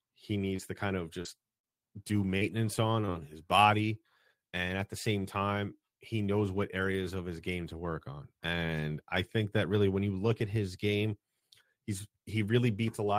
he needs to kind of just do maintenance on on his body, and at the same time, he knows what areas of his game to work on. And I think that really, when you look at his game, he's he really beats a lot